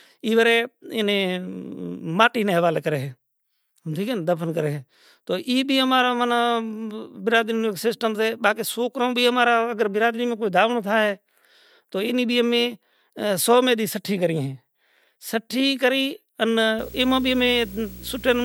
اینے ماٹی نا ھوالے کرے ھے۔ ٹھیک ھے دفن کرے ھے۔ تو ایبی امارا منا برادری نوں سسٹم سے۔ باقی اگر سوکرو بھی امارا برادری ما دھاوڑں تھائے تو اینی بھی امے سو مے تھی سٹھی کریئے ھیں۔ سٹھی کرین ایما بھی امے سوٹھے نوں